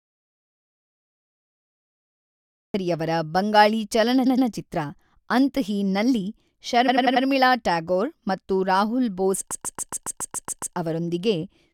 ಚೌಧರಿಯವರ ಬಂಗಾಳಿ ಚಲನಚಿತ್ರ ಅಂತಹೀನ್‌ನಲ್ಲಿ ಶರ್ಮಿಳಾ ಟ್ಯಾಗೋರ್ ಮತ್ತು ರಾಹುಲ್ ಬೋಸ್ ಅವರೊಂದಿಗೆ